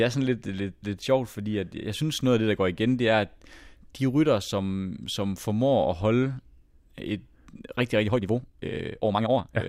er sådan lidt, lidt, lidt sjovt, fordi at jeg synes noget af det, der går igen, det er, at de rytter, som, som formår at holde et rigtig, rigtig højt niveau øh, over mange år, ja. øh,